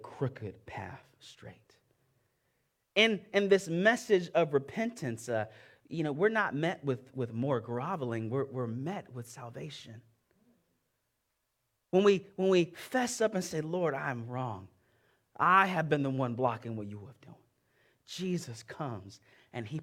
crooked path straight. And, and this message of repentance, uh, you know, we're not met with, with more groveling, we're, we're met with salvation. When we, when we fess up and say, Lord, I'm wrong, I have been the one blocking what you have done, Jesus comes and he